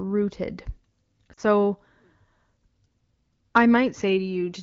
rooted. So I might say to you to